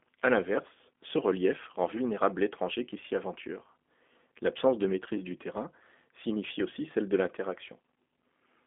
A l'inverse, ce relief rend vulnérable l'étranger qui s'y aventure. L'absence de maîtrise du terrain signifie aussi celle de l'interaction.